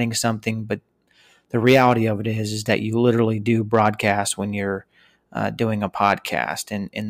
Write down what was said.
something, but the reality of it is, is that you literally do broadcast when you're uh, doing a podcast and in, in